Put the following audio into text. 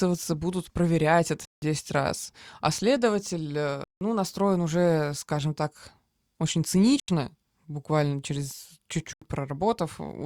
вписываться, будут проверять это 10 раз. А следователь, э, ну, настроен уже, скажем так, очень цинично, буквально через чуть-чуть проработав, уже